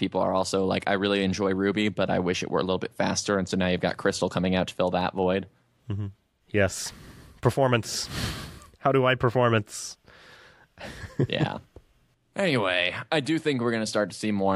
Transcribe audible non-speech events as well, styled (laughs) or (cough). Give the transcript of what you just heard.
people are also like, I really enjoy Ruby, but I wish it were a little bit faster. And so now you've got Crystal coming out to fill that void. Mm-hmm. Yes. Performance. How do I performance? yeah. (laughs) Anyway, I do think we're going to start to see more